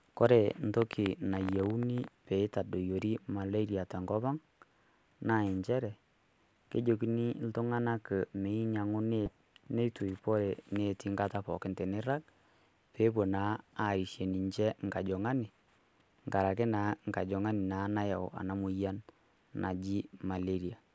Kore entoki nayiouni pee eitadoyiori Malaria te enkop aang', naa enchere kejokini iltung'ana meinyang'u ineeti, neitoipore ineeti kata pooki teneirag, pee epuo naa aisho ninche enkajong'ani, nkaraki naa nkajong'ani naa nayau ena moyian naji Malaria.